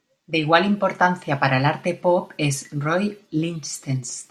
De igual importancia para el arte pop es Roy Lichtenstein.